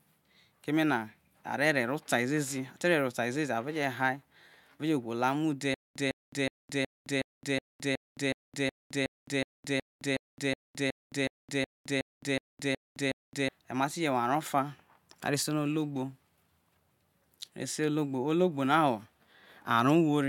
keme ne are re rotae ziezl ate je hae are je gwolae emo̱ ude̱ Then mati je wo arao of no are se no ologbo, ologbo na ho arao uwo